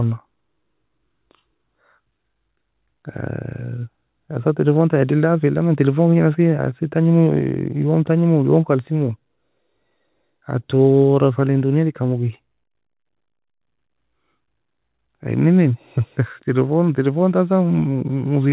na, esan telephone ta eddi daffy elemani telephone eseen essen tagni mo يوم tangi mo khalsemo a toura falin دنيا leka mogi enin en. telephone telephone esan مصيبة